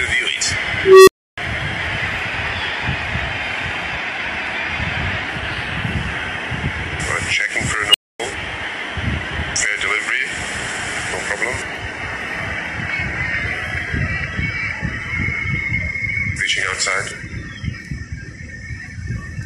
review it. We're checking for a ball. Fair delivery. No problem. Reaching outside.